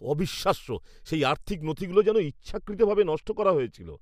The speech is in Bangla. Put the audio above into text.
অবিশ্বাস্য! সেই আর্থিক নথিগুলো যেন ইচ্ছাকৃত ভাবে নষ্ট করা হয়েছিল!